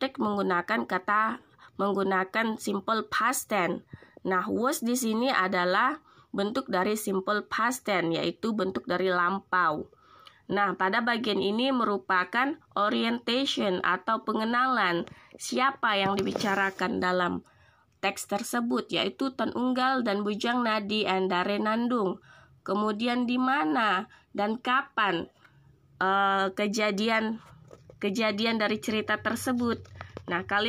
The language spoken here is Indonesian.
teks menggunakan kata menggunakan simple past tense. Nah, was di sini adalah bentuk dari simple past tense yaitu bentuk dari lampau. Nah, pada bagian ini merupakan orientation atau pengenalan siapa yang dibicarakan dalam teks tersebut, yaitu Tan Unggal dan Bujang Nadi Andare Nandung. Kemudian di mana dan kapan uh, kejadian kejadian dari cerita tersebut. Nah, kalian